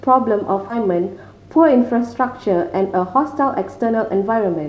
problem of unemployment poor infrastructure and a hostile external environment